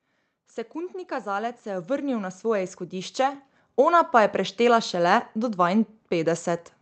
Sekundni kazalec se je vrnil na svoje izhodišče, ona pa je preštela šele do dvainpetdeset.